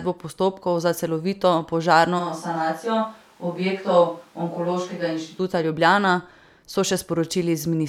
postopkov za celovito požarno sanacijo objektov Onkološkega inštituta Ljubljana, so še sporočili z